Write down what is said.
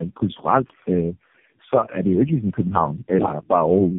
men kulturelt, øh, så er det jo ikke ligesom København eller Nej. bare Aarhus.